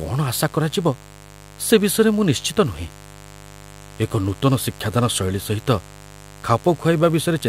କ'ଣ ଆଶା କରାଯିବ ସେ ବିଷୟରେ ମୁଁ ନିଶ୍ଚିତ ନୁହେଁ। ଏକ ନୂତନ ଶିକ୍ଷାଦାନ ଶୈଳୀ ସହିତ ଖାପଖୁଆଇବା ବିଷୟରେ